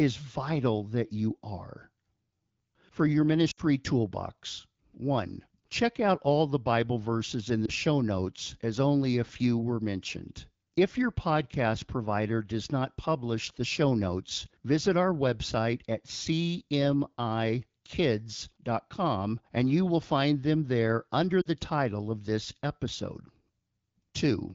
is vital that you are. For your ministry toolbox, 1. Check out all the Bible verses in the show notes, as only a few were mentioned. If your podcast provider does not publish the show notes, visit our website at cmikids.com and you will find them there under the title of this episode. 2.